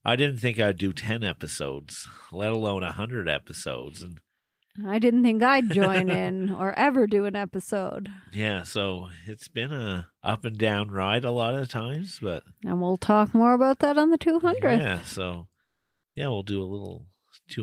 I didn't think I'd do 10 episodes, let alone 100 episodes. And I didn't think I'd join in or ever do an episode. Yeah, so it's been a up and down ride a lot of times, but and we'll talk more about that on the 200th. Yeah, so yeah, we'll do a little